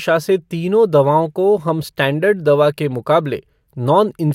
से तीनों दवाओं को हम स्टैण्डर्ड दवा के मुकाबले नॉन